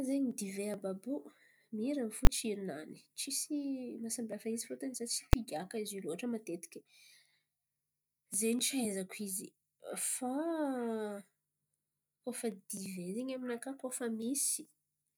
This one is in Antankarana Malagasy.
zen̈y divay àby àby io mirana fo tsiro-nany tsisy mahasambihafa fôtiny za tsy pigiaka zo loatra mateteky. Izy zen̈y tsy ahaizako izy fa koa fa divay ze aminakà koa fa misy